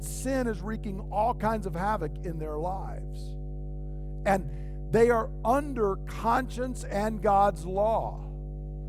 sin is wreaking all kinds of havoc in their lives. And they are under conscience and God's law.